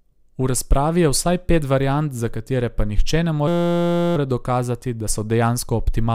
V razpravi je vsaj pet variant, za katere pa nihče ne more dokazati, da so dejansko